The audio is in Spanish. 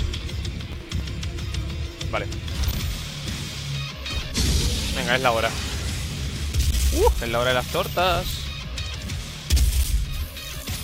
Vale. Venga, es la hora. Uh, es la hora de las tortas.